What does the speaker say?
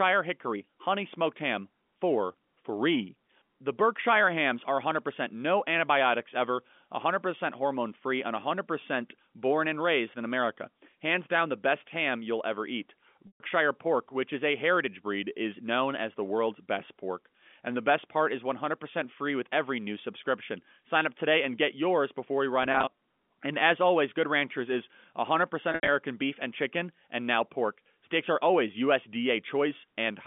Hickory Honey Smoked Ham for free. The Berkshire hams are 100% no antibiotics ever, 100% hormone free, and 100% born and raised in America. Hands down, the best ham you'll ever eat. Berkshire pork, which is a heritage breed, is known as the world's best pork. And the best part is 100% free with every new subscription. Sign up today and get yours before we run out. And as always, Good Ranchers is 100% American beef and chicken, and now pork. Steaks are always USDA choice and